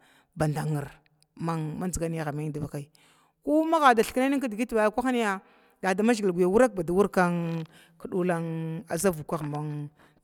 dangir, kuma ghada thkne nin digit vakhahya dadamazgila da wurka badwurg dula zavuka